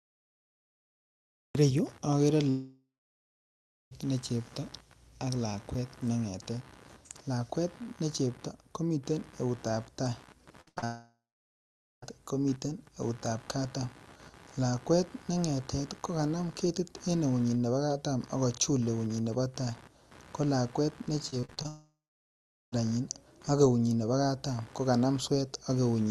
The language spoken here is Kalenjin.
ireyuu okere nechepto ak lakwet nengetet, lakwet nechepto komiten eutab tai kolakwet komiten eut ab katam, lakwet nengetet kokanam ketik en eunyin nebo katam ak kojul eunyin nebo tai, ko lakwet ne chepto kondanyin ak eunyin nebo katam kokanam suet ak eunyin